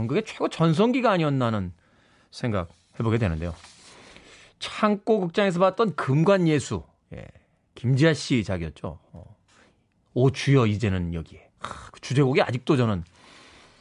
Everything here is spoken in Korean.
연극의 최고 전성기가 아니었나는 생각 해보게 되는데요. 창고 극장에서 봤던 금관예수. 예. 김지아 씨 작이었죠. 어. 오 주여 이제는 여기에. 그 주제곡이 아직도 저는